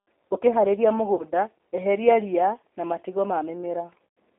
Ũkĩharĩrĩria mũgũnda eheria ria na matigio ma mĩmera.